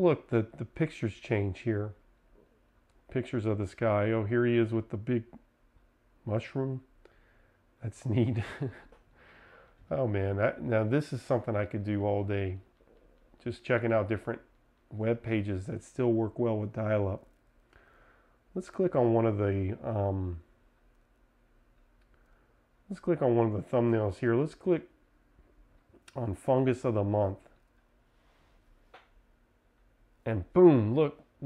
look, the, the pictures change here. Pictures of this guy. Oh, here he is with the big mushroom. That's neat. oh, man. That, now, this is something I could do all day. Just checking out different web pages that still work well with dial-up. Let's click on one of the... Um, let's click on one of the thumbnails here. Let's click on Fungus of the Month. And boom, look,